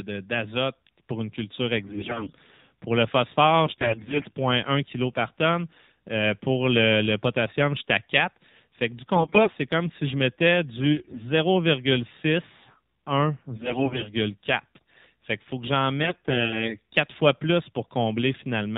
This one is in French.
d'azote pour une culture exigeante. Pour le phosphore, j'étais à 10,1 kg par tonne. Euh, pour le, potassium, j'étais à 4. Fait que du compost, c'est comme si je mettais du 0,6, 1, 0,4. Fait qu'il faut que j'en mette 4 euh, fois plus pour combler finalement